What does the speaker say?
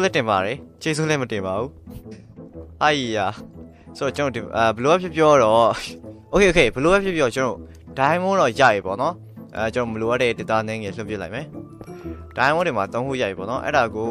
းလည်းတင်ပါတယ်ကျေးဇူးလည်းမတင်ပါဘူးအိုင်ယာဆိုတော့ကျွန်တော်ဘလို့ဖြစ်ပြောတော့ okay okay ဘလို့ဖြစ်ပြောကျွန်တော်ဒိုင်းမွန်းတော့ရရပေါ့နော်အဲကျွန်တော်မလိုအပ်တဲ့ data နဲ့ငယ်လွှတ်ပြလိုက်မယ်ဒိုင်းဝမ်တွေမှာသုံးဖို့ရိုက်ပေါ့နော်အဲ့ဒါကို